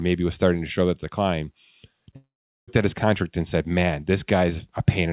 maybe was starting to show that decline, looked at his contract and said, man, this guy's a pain in